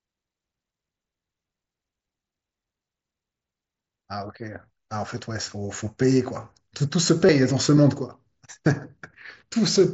Ah, ok. Ah, en fait, ouais, faut, faut payer, quoi. Tout, tout se paye dans ce monde, quoi. Tout se